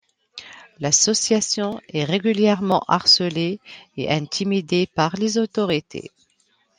L'association est régulièrement harcelée et intimidée par les autorités.